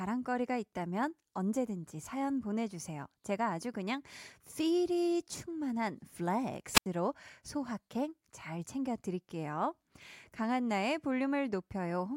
자랑거리가 있다면 언제든지 사연 보내주세요. 제가 아주 그냥 필이 충만한 플렉스로 소확행 잘 챙겨드릴게요. 강한나의 볼륨을 높여요